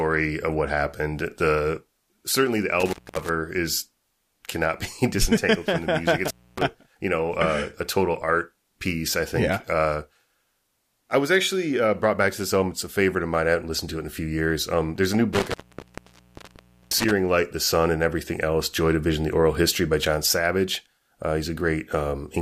story of what happened. The certainly the cover is cannot be disentangled from the music. It's of you know uh, a total art piece. I think. Yeah. Uh, I was actually uh, brought back to this album. It's a favorite of mine. I haven't listened to it in a few years. Um, there's a new book Searing Light, the Sun, and Everything Else: Joy Division, the Oral History" by John Savage. Uh, he's a great um,